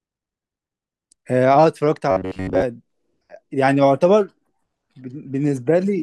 اه آه، اتفرجت على بريكنج باد يعني يعتبر بن- بالنسبه لي